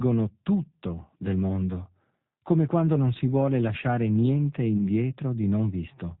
tutto del mondo, come quando non si vuole lasciare niente indietro di non visto,